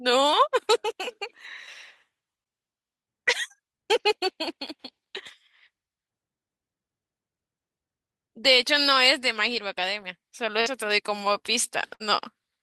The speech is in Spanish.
No. De hecho, no es de My Hero Academia. Solo eso te doy como pista. No,